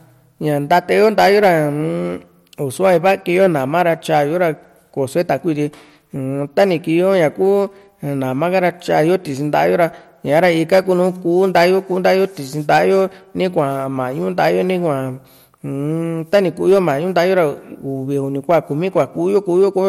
ña ntateyo nta´a yo ra ñaa-m ii´sua iva kii yo nama ra tyayo ra koso yo takui tyi uu-m tani kiiyo ñaku nama ka´ra tyayo tisi nta´a yo ra ña´ra ika ku nùù qkunta´yo kunta´yo ni kúaa mañu ntaayo ni kuaa uu-m tani kuu yo mañu nta´a yo ra uvi uni kumi kua´a kuyo kyo